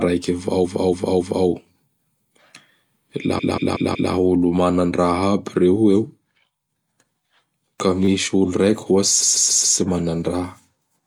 raiky avao. Laha olo manandraha aby ireo eo, ka misy olo raiky ohatsy tsy manandraha.